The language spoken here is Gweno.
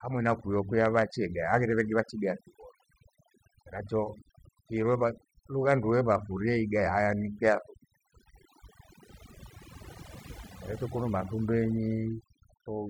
Hamwena kwio kwio havache igaya, haghire vengi wachighea kighonu. Miracho kiruba- lugha ndue vafuria ighaya hayanikea thu. Miracho kole mathumbenyi au